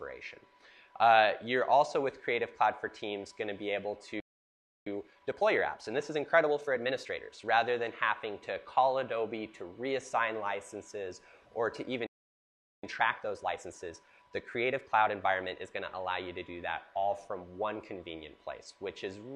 inspiration. Uh, you're also with Creative Cloud for Teams going to be able to deploy your apps. And this is incredible for administrators. Rather than having to call Adobe to reassign licenses or to even track those licenses, the Creative Cloud environment is going to allow you to do that all from one convenient place, which is